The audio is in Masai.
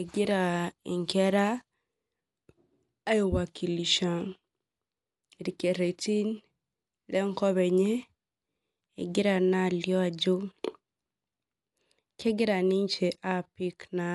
egira nkera aiwakilisha irkererin lenkop enye egira na alio ajo kegira nunche apik